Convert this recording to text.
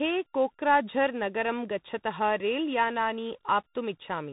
हे कोक्राझर् नगरं गच्छतः रेल् यानानि आप्तुम् इच्छामि